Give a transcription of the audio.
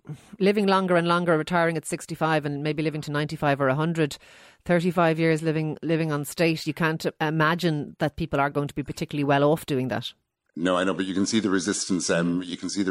living longer and longer, retiring at 65 and maybe living to 95 or 100, 35 years living living on state, you can't imagine that people are going to be particularly well off doing that. No, I know, but you can see the resistance. Um, you can see the